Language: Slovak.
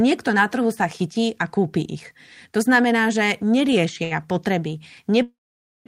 niekto na trhu sa chytí a kúpi ich. To znamená, že neriešia potreby,